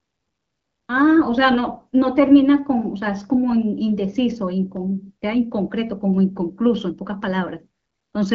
Ah, o sea, no, no termina con, o sea, es como in- indeciso, incon- queda inconcreto, como inconcluso, en pocas palabras. Entonces